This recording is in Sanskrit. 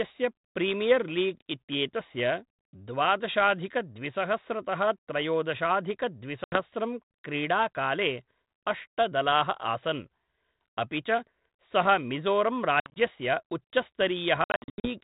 प्रीमियर्लीग् इत्येतस्य द्वादशाधिकद्विसहस्रतः त्रयोदशाधिकद्विसहस्रं क्रीडाकाले अष्टदलाः आसन्, अपि च सः मिज़ोरंराज्यस्य उच्चस्तरीयः लीग्